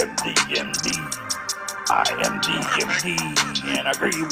am DMD, I am DMD, and I agree with